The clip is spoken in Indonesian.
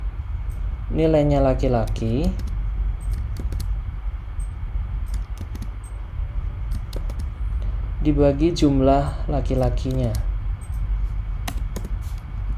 nilainya laki-laki dibagi jumlah laki-lakinya.